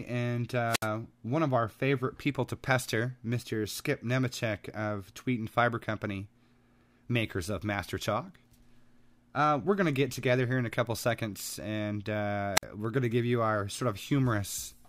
and uh, one of our favorite people to pester, Mr. Skip Nemechek of Tweeten Fiber Company, makers of Master Chalk. Uh, we're going to get together here in a couple seconds and uh, we're going to give you our sort of humorous